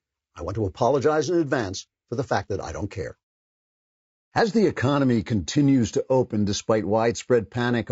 I want to apologize in advance for the fact that I don't care. As the economy continues to open despite widespread panic